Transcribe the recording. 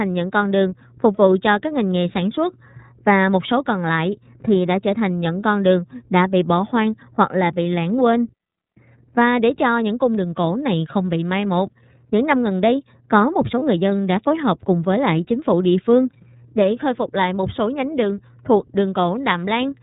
thành những con đường phục vụ cho các ngành nghề sản xuất và một số còn lại thì đã trở thành những con đường đã bị bỏ hoang hoặc là bị lãng quên. Và để cho những cung đường cổ này không bị mai một, những năm gần đây, có một số người dân đã phối hợp cùng với lại chính phủ địa phương để khôi phục lại một số nhánh đường thuộc đường cổ Đạm Lan,